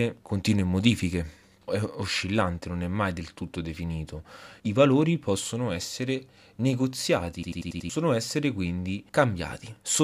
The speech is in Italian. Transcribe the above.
continue modifiche è oscillante, non è mai del tutto definito. I valori possono essere negoziati, possono essere quindi cambiati,